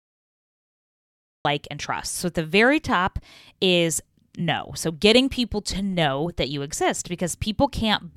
like, and trust. So at the very top is know. So getting people to know that you exist because people can't